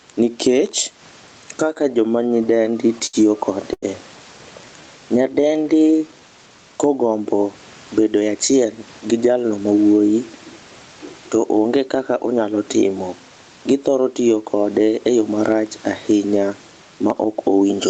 nikech kaka joma nyidendi tiyo kode. Nyadendi ka ogombo bedo e achiel gi jalno ma wuoyi to onge kaka onyalo timo, gi thoro tiyo kode e yo marach ahinya ma ok owinjore.